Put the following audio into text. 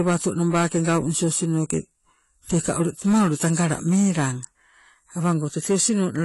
tewato nabake gaunisi osinoke teka ule tuma ule tangala melang awango tete osino